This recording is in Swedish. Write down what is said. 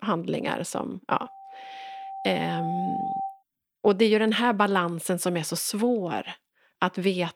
Handlingar som, ja. Eh, och det är ju den här balansen som är så svår. Att